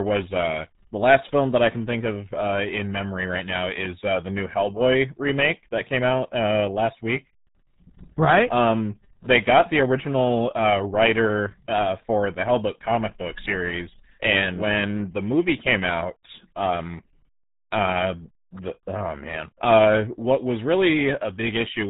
was uh, the last film that I can think of uh, in memory right now is the new Hellboy remake that came out last week. Right. Um, they got the original writer for the Hellboy comic book series, and when the movie came out, um, uh the oh man uh what was really a big issue